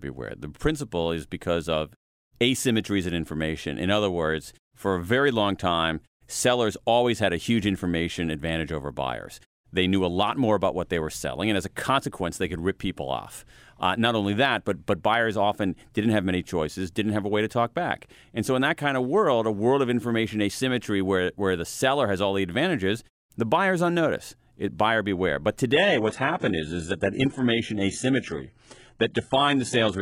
beware. The principle is because of asymmetries in information. In other words, for a very long time, sellers always had a huge information advantage over buyers. They knew a lot more about what they were selling, and as a consequence, they could rip people off. Uh, not only that, but but buyers often didn't have many choices, didn't have a way to talk back, and so in that kind of world, a world of information asymmetry where where the seller has all the advantages, the buyer's on notice. It, buyer beware. But today, what's happened is is that that information asymmetry that defined the sales